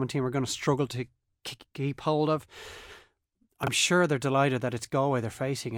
team are going to struggle to keep hold of, I'm sure they're delighted that it's Galway they're facing